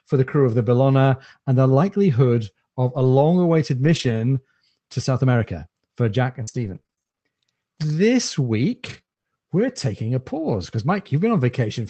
for the crew of the Bellona, and the likelihood of a long awaited mission to South America for Jack and Stephen. This week, we're taking a pause because, Mike, you've been on vacation